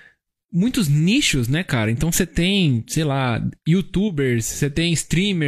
muitos nichos, né, cara? Então você tem, sei lá, youtubers, você tem streamers,